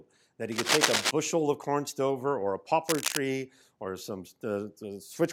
that he could take a bushel of corn stover or a poplar tree or some uh, switchgrass